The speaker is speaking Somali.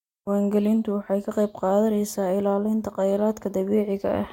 Diiwaangelintu waxay ka qayb qaadanaysaa ilaalinta khayraadka dabiiciga ah.